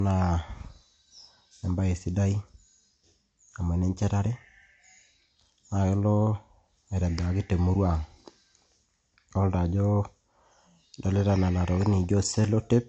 naa embaye sidai amu enenchetare naa kelo aitobiraki temurua ang idolita ajo, idolita nena tokitin nikijo sellotape